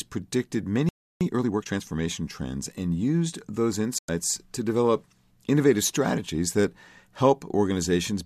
predicted many early work transformation trends and used those insights to develop innovative strategies that help organizations